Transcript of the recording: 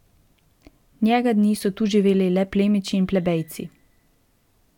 Njega dni so tu živeli le plemiči in plebejci.